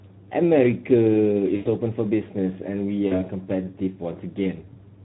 America is open for business and we competitive once again